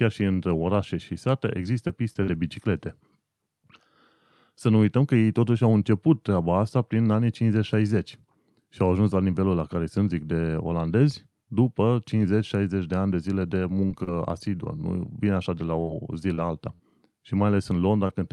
și între orașe și sate există piste de biciclete. Să nu uităm că ei totuși au început treaba asta prin anii 50-60 și au ajuns la nivelul la care sunt, zic, de olandezi, după 50-60 de ani de zile de muncă asiduă. Nu vine așa de la o zi la alta. Și mai ales în Londra, când te